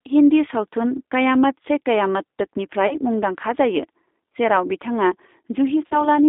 हिन्दी सावथुन कयामत से कयामत तकनिफ्राय मुंदांखा जायो, जेराव बिथाङा जूही चावलानि